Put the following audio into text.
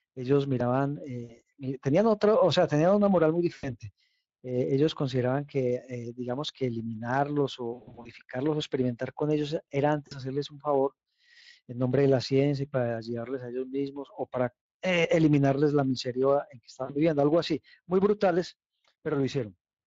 ellos miraban, eh, mi- tenían otra, o sea, tenían una moral muy diferente. Eh, ellos consideraban que, eh, digamos, que eliminarlos o o modificarlos o experimentar con ellos era antes hacerles un favor en nombre de la ciencia y para ayudarles a ellos mismos o para eh, eliminarles la miseria en que estaban viviendo, algo así. Muy brutales, pero lo hicieron.